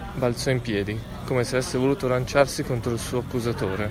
balzò in piedi, come se avesse voluto lanciarsi contro il suo accusatore.